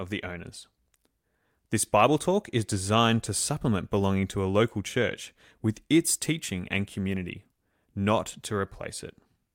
of the owners. This Bible Talk is designed to supplement belonging to a local church with its teaching and community, not to replace it.